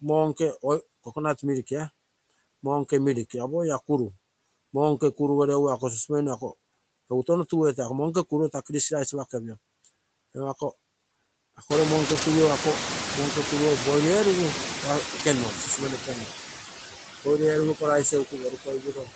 muo nke coconut milk hia, moonke milk apo ia kuru, monke kuruere egu ako sosopemi ako egu touno tuu eeta ako monke kuru taa kiiisi rice apakepio egu ako gere monke kuru egu ako. Monke kuru boil eerugu taa ekunua sosopemi ekemua boil eerugu egu iko rice egu kuu porukoi piro